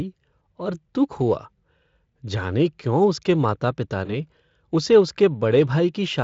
और दुख हुआ, जाने क्यों उसके माता पिता ने उसे उसके बड़े भाई की